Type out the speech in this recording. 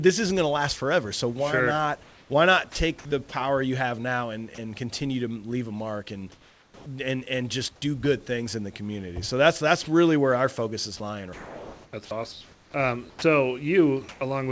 this isn't going to last forever. So why sure. not why not take the power you have now and and continue to leave a mark and and and just do good things in the community. So that's that's really where our focus is lying right now. That's awesome. Um, so you, along